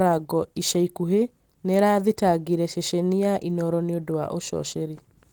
mũrango ica ikuhĩ nĩarathitangire ceceni ya inooro nĩũndũ wa ũcoceri